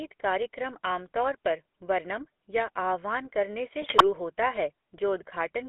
कार्यक्रम आमतौर पर वर्नम या आह्वान करने से शुरू होता है जो उद्घाटन